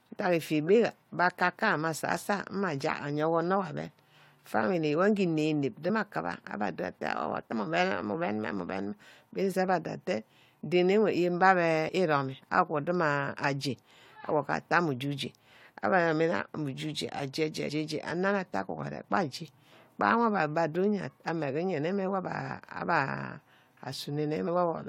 ke abìgire asasor ayo mme akaka yor mme ayewor ornor wor aben family goh woh iji nep-înep may akiba abbe adowor atte awor atte ami uben. abba atte ren wor beh abbe îromê aworduma aj́e. awor atte mmi j́uj́e abbe atte ujije ujije anem atte ghuhure gba wor abbe adoriye mme gba abbe wor asunor mme wor